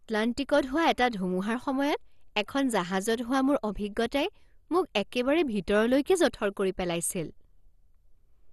আটলাণ্টিকত হোৱা এটা ধুমুহাৰ সময়ত এখন জাহাজত হোৱা মোৰ অভিজ্ঞতাই মোক একেবাৰে ভিতৰলৈকে জঠৰ কৰি পেলাইছিল!